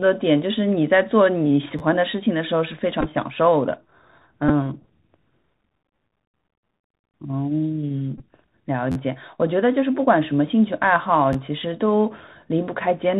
的点，就是你在做你喜欢的事情的时候是非常享受的，嗯。嗯，了解。我觉得就是不管什么兴趣爱好，其实都离不开坚